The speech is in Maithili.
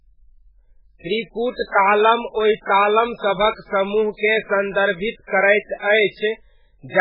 त्रिपुट तालम ओहि तालमसभक समूहकेँ सन्दर्भित करैत अछि,